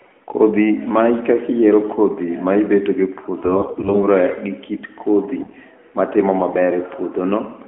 Kodhi ma kaka iyiero kodhi ma ibedo go e puodho luore gi kit kodhi ma timo maber e puodho no,